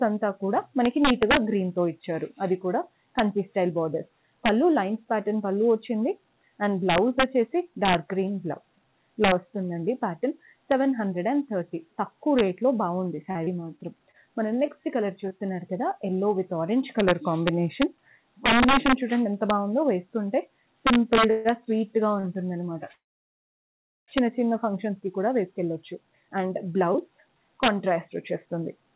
అంతా కూడా మనకి నీట్గా గ్రీన్తో ఇచ్చారు అది కూడా Kanchi style borders pallu lines pattern pallu వచ్చింది అండ్ బ్లౌజ్ వచ్చేసి డార్క్ గ్రీన్ బ్లౌజ్ బ్లౌజ్ ఉందండి pattern seven hundred and thirty తక్కువ రేట్లో బాగుంది శారీ మాత్రం మనం నెక్స్ట్ కలర్ చూస్తున్నారు కదా yellow with orange colour combination combination చూడండి ఎంత బాగుందో వేస్తుంటే సింపుల్ గా స్వీట్ గా ఉంటుంది అనమాట చిన్న చిన్న ఫంక్షన్స్ కి కూడా వేసుకెళ్ళొచ్చు అండ్ బ్లౌజ్ కాంట్రాస్ట్ వచ్చేస్తుంది